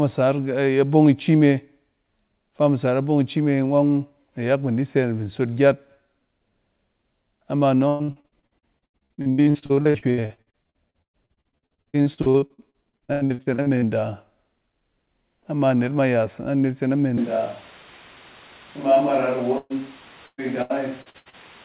famasa yit-abong ici me famasat abong ici me nↄng nayak bin di sɛ na sot gyat a ma nↄng ni inbin sot a hywɛ. Kin sot a net tse na menda, ama anet ma yas, nɛ net tsa na menda ama ma rat a won afi gange